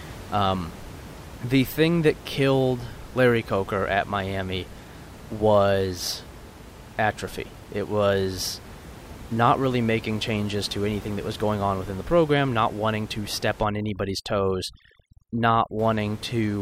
Um, the thing that killed Larry Coker at Miami was atrophy. It was not really making changes to anything that was going on within the program, not wanting to step on anybody's toes, not wanting to